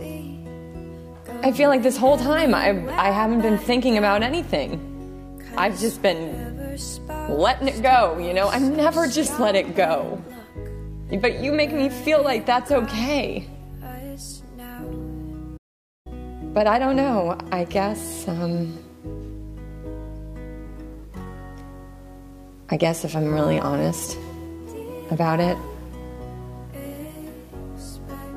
I feel like this whole time I, I haven't been thinking about anything. I've just been letting it go, you know? I never just let it go. But you make me feel like that's okay. But I don't know. I guess, um, I guess if I'm really honest about it,